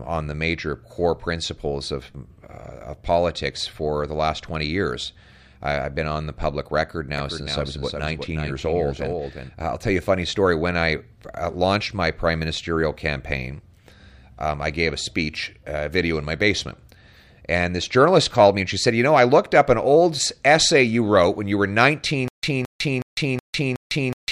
on the major core principles of, uh, of politics for the last 20 years. I, have been on the public record now since I was about 19 years old. And uh, I'll tell you a funny story. When I uh, launched my prime ministerial campaign, um, I gave a speech uh, video in my basement. And this journalist called me and she said, You know, I looked up an old essay you wrote when you were 19